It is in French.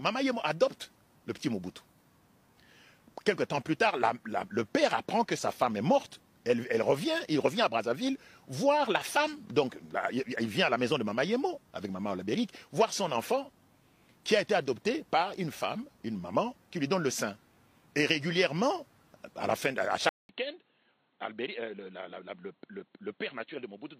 Mama Yemo adopte le petit Mobutu. Quelque temps plus tard, le père apprend que sa femme est morte. Elle, revient, il revient à Brazzaville voir la femme. Donc, il vient à la maison de Mama Yemo, avec Mama Olabéric, voir son enfant qui a été adopté par une femme, une maman, qui lui donne le sein. Et régulièrement, à, chaque week-end, euh, le, père naturel de Mobutu,